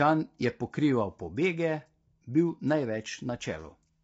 je pokrival pobege, bil največ na čelu.